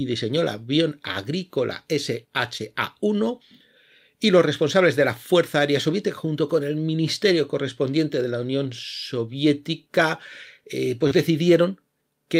diseñó el avión agrícola SHA-1, y los responsables de la Fuerza Aérea Soviética, junto con el ministerio correspondiente de la Unión Soviética, eh, pues decidieron